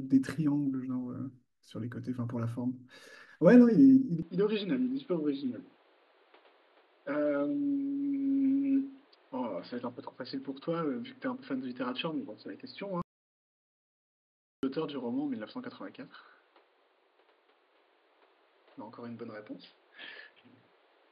des triangles genre, euh, sur les côtés, enfin pour la forme. Ouais, non, il est, il- il est original, il est super original. Euh, oh, ça va être un peu trop facile pour toi, euh, vu que tu es un peu fan de littérature, mais bon, c'est la question, hein. l'auteur du roman 1984? Non, encore une bonne réponse.